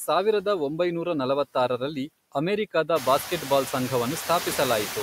ಸಾವಿರದ ಒಂಬೈನೂರ ನಲವತ್ತಾರರಲ್ಲಿ ಅಮೇರಿಕಾದ ಬಾಸ್ಕೇಟ್ಬಾಲ್ ಸಂಘವನ್ನು ಸ್ಥಾಪಿಸಲಾಯಿತು.